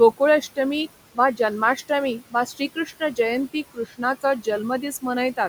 गोकुल अश्टमी वा जन्माश्टमी वा श्रीकृष्ण जयंती कृष्णाचो जल्मदीस मनयतात.